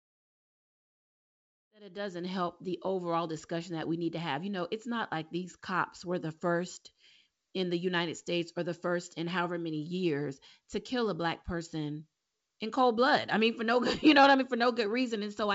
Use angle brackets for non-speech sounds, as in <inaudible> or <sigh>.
It really is. And I do think that it doesn't help the overall discussion that we need to have. You know, it's not like these cops were the first in the United States or the first in however many years to kill a black person in cold blood. I mean, for no <laughs> good, you know what I mean? For no good reason. And so I